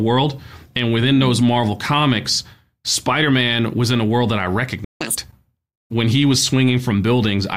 world and within those marvel comics spider-man was in a world that i recognized when he was swinging from buildings i